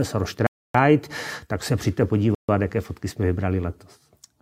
profesor Štrajt, tak se přijďte podívat, jaké fotky jsme vybrali letos.